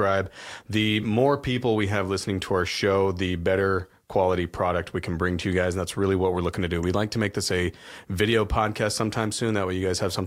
The more people we have listening to our show, the better quality product we can bring to you guys. And that's really what we're looking to do. We'd like to make this a video podcast sometime soon. That way, you guys have something